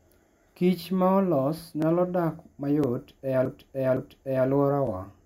kich maolos nyalo dak mayot e aluorawa.